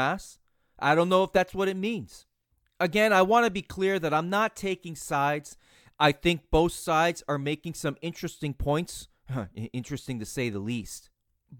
Mass. I don't know if that's what it means. Again, I want to be clear that I'm not taking sides. I think both sides are making some interesting points, interesting to say the least. But